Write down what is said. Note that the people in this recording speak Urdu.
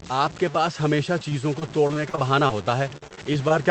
آپ کے پاس ہمیشہ چیزوں کو توڑنے کا بہانہ ہوتا ہے۔ اس بار کیا